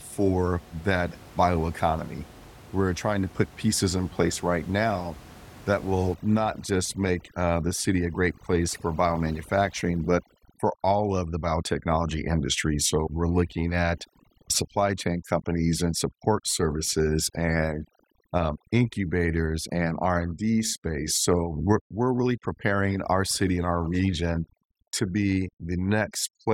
for that bioeconomy. We're trying to put pieces in place right now that will not just make uh, the city a great place for biomanufacturing, but for all of the biotechnology industry. So we're looking at supply chain companies and support services and um, incubators and R&D space. So we're, we're really preparing our city and our region to be the next